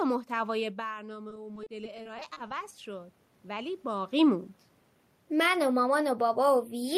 و محتوای برنامه و مدل ارائه عوض شد ولی باقی موند من و مامان و بابا و ویز